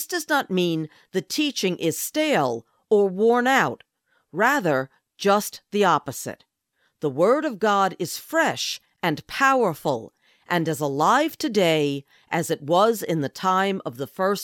does not mean the teaching is stale or worn out. Rather, just the opposite. The Word of God is fresh and powerful and as alive today as it was in the time of the first